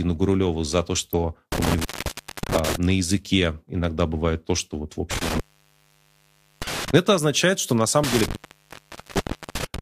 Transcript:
Гурулеву за то, что на языке иногда бывает то, что вот, в общем, Это означает, что на самом